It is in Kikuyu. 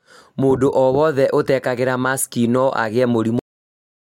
Mũndũ o wothe ũtekagĩra masiki no agĩe mũrimũ